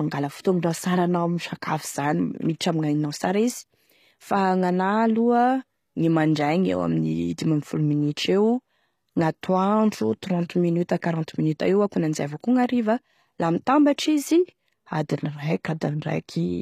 mangala fotoagninao sara anao e misakafo zany, miditry amin'aignao sara izy fa gnanahy aloha gne mandraigny eo amin'ny dimy ambiny folo minitry eo, gn'antoandro trente minutes à quarante minutes eo, akonan'izay avao koa gn'hariva, la mitambatry izy adiny raiky, adiny raiky